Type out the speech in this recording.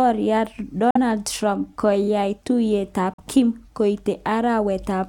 laitoryat Donald Trump koyai tuiyet ak Kim koite arawet ab